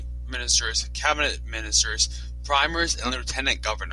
Ministers, Cabinet Ministers, Premiers and Lieutenant Governors.